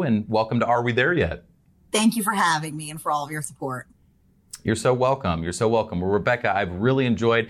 and welcome to Are We There Yet? Thank you for having me and for all of your support. You're so welcome. You're so welcome. Well, Rebecca, I've really enjoyed